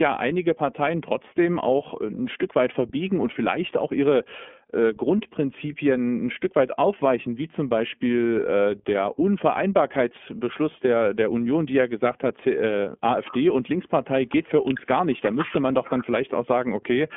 ja einige Parteien trotzdem auch äh, ein Stück weit verbiegen und vielleicht auch ihre äh, Grundprinzipien ein Stück weit aufweichen, wie zum Beispiel äh, der Unvereinbarkeitsbeschluss der, der Union, die ja gesagt hat, äh, AfD und Linkspartei geht für uns gar nicht. Da müsste man doch dann vielleicht auch sagen, okay,